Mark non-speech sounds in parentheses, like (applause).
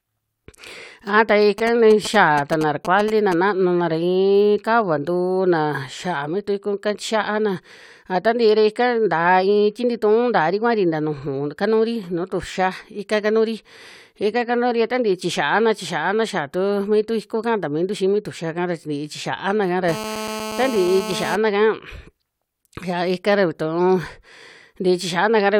(noise) aja ta ika ni kixia tana ra kualina, nanu'na ra iin kava ntuuna xia'a mi tu iku'ka tixiana, a ta ntii ra ika nta iin ti ntiitun ntari kuari nta nuju kanuri nuu tuxa ika kanuri, ika kanuri a tantii chixiana, chixiana xa'a tu mitu iku kaa ta mintu xii mi tuxa'ka ra, ntii tixiana'ka ra, ta ntii tixiana'ka (noise) xa ika ra vituu, ntii tixiana'ka ra